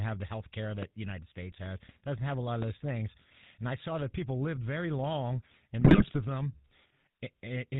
have the health care that the United States has, doesn't have a lot of those things, and I saw that people lived very long, and most of them in,